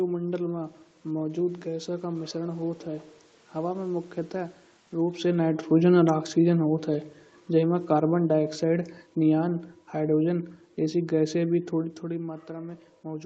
वायुमंडल मा मौजूद गैसों का मिश्रण होत है। हवा मा मुख्य रूप से नाइट्रोजन और ऑक्सीजन होत है। जइ मा carbon dioxide, neon, hydrogen जैसी गैसे भी थोड़ी-थोड़ी मात्रा में मौजूद